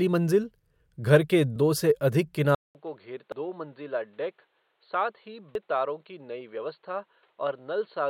मंजिल, घर के दो दो से अधिक किनारों को घेरता दो मंजिला डेक, साथ ही तारों की नई व्यवस्था और नलसाज़ी